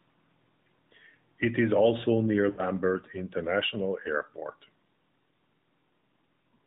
It is also near Lambert International Airport.